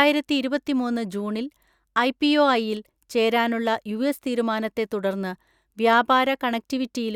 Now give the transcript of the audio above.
രണ്ടായിരത്തിഇരുപത്തിമൂന്ന് ജൂണിൽ ഐപിഒഐയിൽ ചേരാനുള്ള യുഎസ് തീരുമാന ത്തെ തുടർന്ന് വ്യാപാര കണക്റ്റിവിറ്റിയിലും